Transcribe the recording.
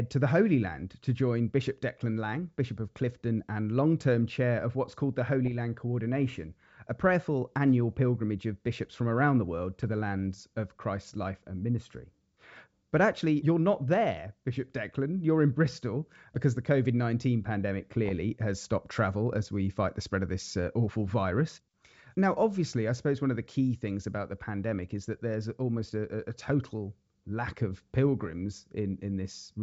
to the Holy Land to join Bishop Declan Lang, Bishop of Clifton and long term chair of what's called the Holy Land Coordination, a prayerful annual pilgrimage of bishops from around the world to the lands of Christ's life and ministry. But actually, you're not there, Bishop Declan. You're in Bristol because the COVID 19 pandemic clearly has stopped travel as we fight the spread of this uh, awful virus. Now, obviously, I suppose one of the key things about the pandemic is that there's almost a, a total lack of pilgrims in, in this